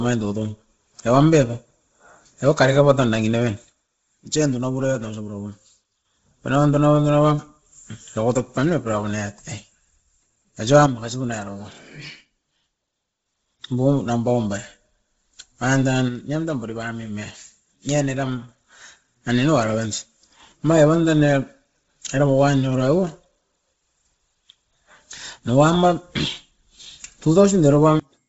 omain totoum, ebam pep e, eva karikapa tan angin eben tsionda naburai atausi mara pun. Enan tanaban tanaban, eva top tan ne perapunoit ai. E tsuam makasi kunai a ropoa, bum nam baum be aindan niamdam pari pami mes, nian eram ani nuaro bens. Omai oban dan ne era po wan iora'u, owan bam two thousand dero pam.